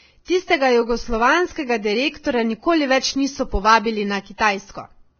Tistega jugoslovanskega direktorja nikoli več niso povabili na Kitajsko.